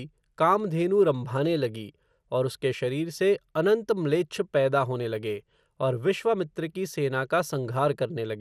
कामधेनु रम्भाने लगी, और उसके शरीर से, अनन्त म्लेच्छ पैदा होने लगे, और विश्वामित्र की सेना का संघार करने लगे